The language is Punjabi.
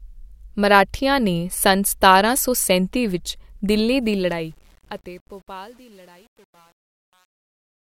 ਮਰਾਠਿਆਂ ਨੇ ਸੰਨ ਸਤਾਰਾਂ ਸੌ ਸੈਂਤੀ ਵਿੱਚ ਦਿੱਲੀ ਦੀ ਲੜਾਈ ਅਤੇ ਭੋਪਾਲ ਦੀ ਲੜਾਈ ਤੋਂ ਬਾਅਦ ਮਾਲਵਾ ਨੂੰ